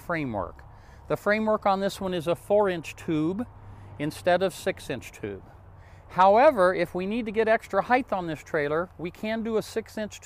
framework. The framework on this one is a 4-inch tube instead of 6-inch tube. However, if we need to get extra height on this trailer, we can do a 6-inch